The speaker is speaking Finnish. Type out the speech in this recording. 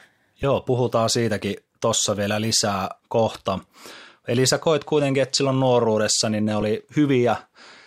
Joo, puhutaan siitäkin tuossa vielä lisää kohta. Eli sä koit kuitenkin, että silloin nuoruudessa niin ne oli hyviä